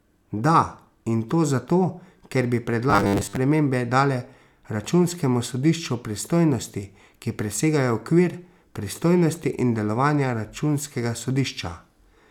Da, in to zato, ker bi predlagane spremembe dale računskemu sodišču pristojnosti, ki presegajo okvir pristojnosti in delovanja računskega sodišča.